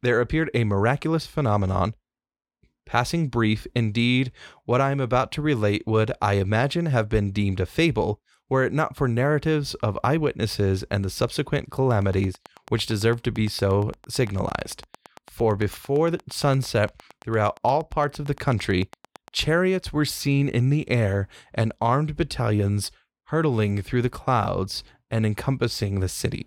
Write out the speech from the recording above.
there appeared a miraculous phenomenon. Passing brief, indeed, what I am about to relate would, I imagine, have been deemed a fable, were it not for narratives of eyewitnesses and the subsequent calamities which deserve to be so signalized. For before the sunset, throughout all parts of the country, chariots were seen in the air and armed battalions hurtling through the clouds and encompassing the cities